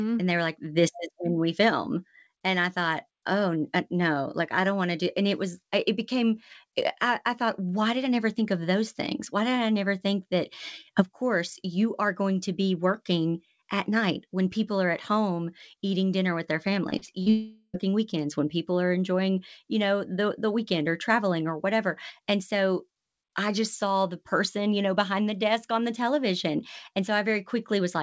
And they were like, this is when we film. And I thought, oh uh, no like i don't want to do and it was it became eh, I, I, thought why did i never think of those things why did i never think that of course you are going to be working at night when people are at home eating dinner with their families you working weekends when people are enjoying you know the the weekend or traveling or whatever and so I just saw the person, you know, behind the desk on the television. And so I very quickly was like,